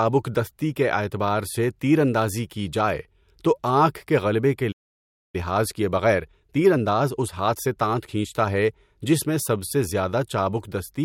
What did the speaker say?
چابکدستی کے اعتبار سے تیراندازی کی جائے تو آنکھ کے غلبہ کا لحاظ کئے بغیر تیر انداز اس ہاتھ سے تانت کھینچتا ہے جس میں سب سے زیادہ چابکدستی